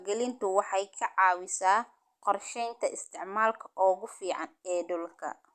Diiwaangelintu waxay ka caawisaa qorsheynta isticmaalka ugu fiican ee dhulka.